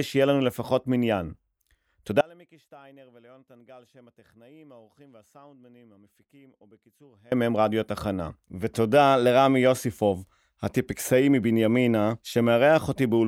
שיהיה לנו לפחות מניין. תודה הם הם רדיו התחנה. ותודה לרמי יוסיפוב, הטיפקסאי מבנימינה, שמארח אותי